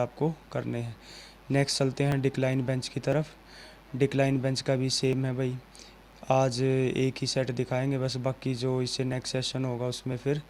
आपको करने हैं नेक्स्ट चलते हैं डिक्लाइन बेंच की तरफ डिक्लाइन बेंच का भी सेम है भाई आज एक ही सेट दिखाएंगे बस बाकी जो इससे नेक्स्ट सेशन होगा उसमें फिर